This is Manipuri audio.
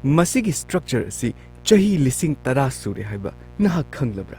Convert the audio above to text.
ꯃꯁꯤꯒꯤ ꯁ꯭ꯇ꯭ꯔꯛꯆꯔ ꯑꯁꯤ ꯆꯍꯤ ꯱꯰,꯰꯰꯰ ꯁꯨꯔꯦ ꯍꯥꯏꯕ ꯅꯍꯥꯛ ꯈꯪꯂꯕ꯭ꯔꯥ?